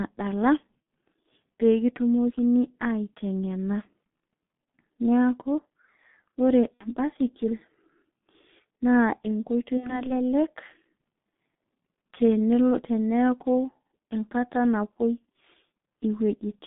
nadala pekitumokini aitengena . Niaku ore embaisikil naa enkoitoi nallelek teneaku kata nabo iwuejitin